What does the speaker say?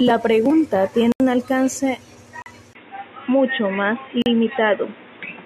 La pregunta tiene un alcance mucho más limitado.